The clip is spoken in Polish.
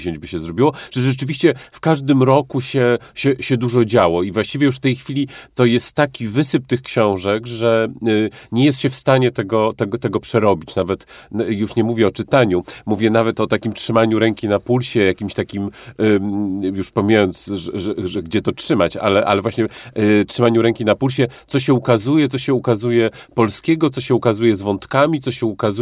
10 by się zrobiło, że rzeczywiście w każdym roku się, się, się dużo działo i właściwie już w tej chwili to jest taki wysyp tych książek, że y, nie jest się w stanie tego, tego, tego przerobić. Nawet już nie mówię o czytaniu, mówię nawet o takim trzymaniu ręki na pulsie, jakimś takim, już pomijając, że, że, że gdzie to trzymać, ale, ale właśnie trzymaniu ręki na pulsie, co się ukazuje, co się ukazuje polskiego, co się ukazuje z wątkami, co się ukazuje,